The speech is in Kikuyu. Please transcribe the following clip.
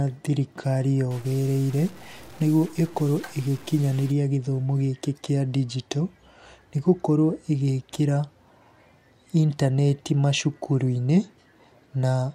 thirikari yogereire nĩguo ĩkorwo ĩgĩkinyanĩria gĩthomo gĩkĩ kĩa ndinjito, nĩ gũkorwo ĩgĩkĩra intaneti macukuru-inĩ, na